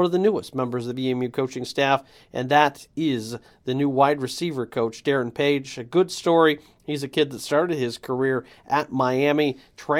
of the newest members of the EMU coaching staff, and that is the new wide receiver coach, Darren Page. A good story. He's a kid that started his career at Miami,